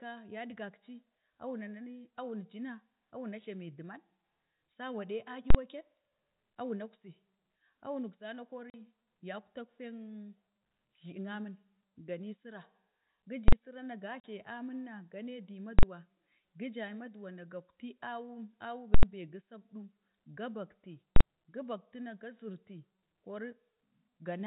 yadgakci auna ni aun ji na awun jlami dumum, sau waɗi achuwaken a wunak zai, a wunuk za na, kori yaktak fen, jla yik amin, gani sira giji sira ni gapla amin na gane du maduwa ja maduwa gakti awun, awun bembe gu sabiɗu ga bakti gu baktuna ga zivti kori ga